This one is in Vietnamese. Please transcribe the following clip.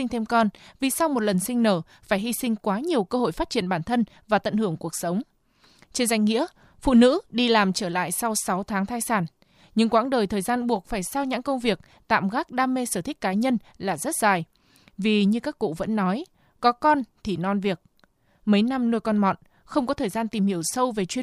thêm con vì sau một lần sinh nở phải hy sinh quá nhiều cơ hội phát triển bản thân và tận hưởng cuộc sống. Trên danh nghĩa, phụ nữ đi làm trở lại sau 6 tháng thai sản. Nhưng quãng đời thời gian buộc phải sao nhãng công việc, tạm gác đam mê sở thích cá nhân là rất dài. Vì như các cụ vẫn nói, có con thì non việc. Mấy năm nuôi con mọn, không có thời gian tìm hiểu sâu về chuyên